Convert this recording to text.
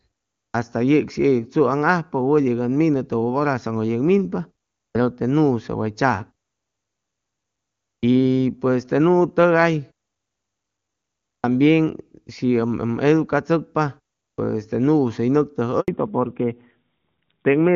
hasta yeg shi ʉd yeg tzuaŋ ajpa ʉd yeg minʉtʉpa sanjʉ bʉra ʉ yeg minpa pero te nuus ʉ way tzacʉ y pues te nu tʉgay tambien shim ʉm ʉm educachʉcpa pues te nuus hʉy nʉctʉjʉhʉypa porque teg